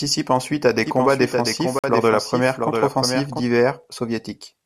participe ensuite à des combats défensifs lors de la première contre-offensive d'hiver soviétique.